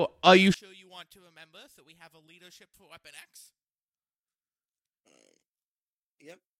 Are You Sure You Want to Remember? So we have a leadership for Weapon X. Uh, yep.